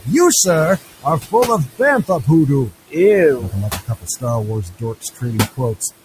You, sir, are full of bantha poo hoodoo. Ew. Nothing like a couple Star Wars dorks trading quotes.